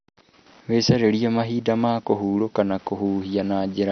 Wĩcarĩrie mahinda ma kũhurũka na kũhuhia na njĩra